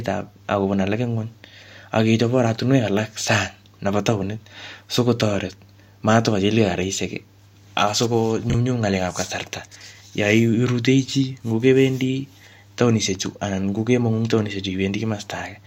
ab akobun alake ng'uny akechop oratunwek alak sang nebo taon, sikotoret matkochilkey karishek, asikonyumnyum ngalekab kasarta, yoiruitoi chii. Ngo kewendi taonishek chu, anan, ngokemong'u eng taonishek chu iwendi kimasta age,